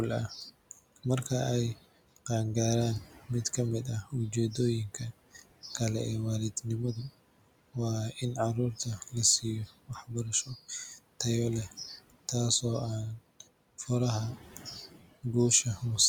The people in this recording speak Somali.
ah marka ay qaangaaraan. Mid ka mid ah ujeeddooyinka kale ee waalidnimadu waa in carruurta la siiyo waxbarasho tayo leh, taasoo ah furaha guusha